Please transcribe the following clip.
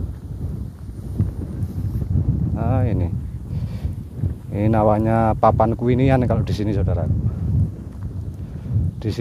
nah ini ini namanya papan kuinian kalau di sini saudara di